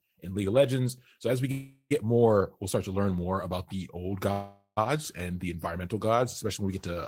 in League of Legends. So as we get more, we'll start to learn more about the old gods and the environmental gods, especially when we get to,